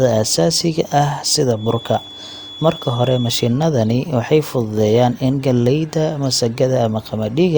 aasaasiga ah sida burka. Marka hore, mashiinnadani waxay fududeeyaan in galleyda, masagada ama qamadiga